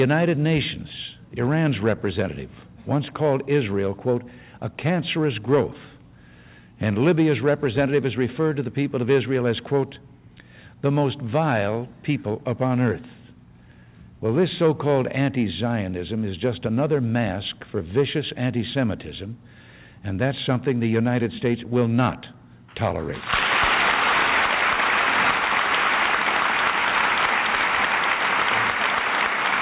United Nations, Iran's representative once called Israel, quote, a cancerous growth. And Libya's representative has referred to the people of Israel as, quote, the most vile people upon earth. Well, this so called anti Zionism is just another mask for vicious anti Semitism, and that's something the United States will not tolerate.